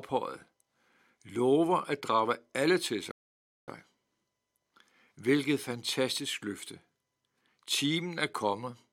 ophøjet, lover at drage alle til sig. Hvilket fantastisk løfte. Timen er kommet,